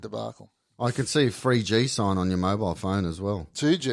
debacle. I can see a 3G sign on your mobile phone as well. 2G,